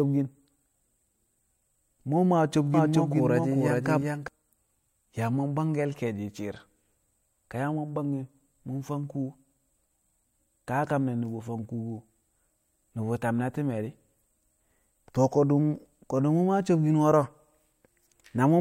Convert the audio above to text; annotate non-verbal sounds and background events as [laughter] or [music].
sobkin mu̱ we̱ maa sobkin mu̱ we̱ ku̱u̱ra shi̱ yang kab yaa mu̱ yang bwangke̱l ke̱e̱shi̱ shi̱i̱r ka yaa mu̱ yang bwangki̱n mu̱ fang kuu ka a kam ne̱ nu̱bu̱ fang kuuku nu̱bu̱ tam na ti̱me̱ di̱ [unintelligible] ko̱du̱ mu̱ maa sobkin wo̱ro̱ na mu̱